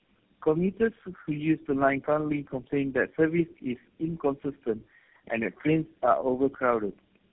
commuters who use the line currently complain that service is inconsistent and that trains are overcrowded